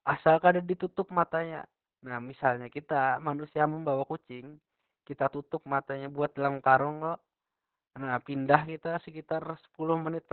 Asal kada ditutup matanya. Nah misalnya kita manusia membawa kucing, kita tutup matanya buat dalam karung lo, na pindah kita sekitar sepuluh menit